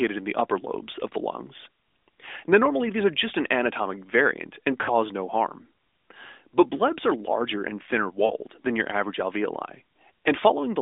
in the upper lobes of the lungs. Now, normally these are just an anatomic variant and cause no harm. But blebs are larger and thinner walled than your average alveoli, and following the